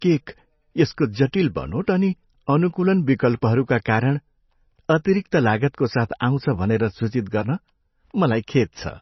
Cake यसको जटिल बनोट अनि अनुकूलन विकल्पहरूका कारण अतिरिक्त लागतको साथ आउँछ भनेर सूचित गर्न मलाई खेद छ।